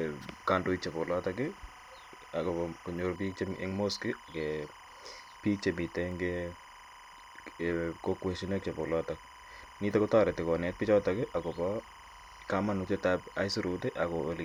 kandoik chepo olatak ak konyor piik eng' Mosque, piik chemiten eng ' kokweshek chepo olatak. Nitok ko tareti konet pichotok akopa kamanutiet ap aisurut ak ole